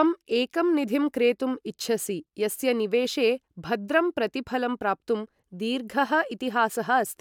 एकं निधिं क्रेतुं इच्छसि यस्य निवेशे भद्रं प्रतिफलं प्राप्तुं दीर्घः इतिहासः अस्ति ।